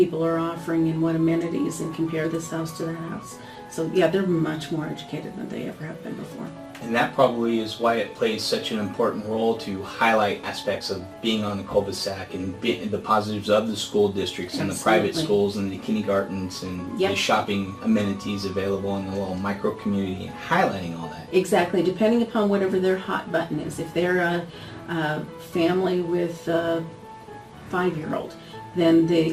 people are offering and what amenities and compare this house to that house. So yeah, they're much more educated than they ever have been before. And that probably is why it plays such an important role to highlight aspects of being on the cul-de-sac and be, the positives of the school districts and Absolutely. the private schools and the kindergartens and yep. the shopping amenities available in the little micro community and highlighting all that. Exactly, depending upon whatever their hot button is. If they're a, a family with a five-year-old, then the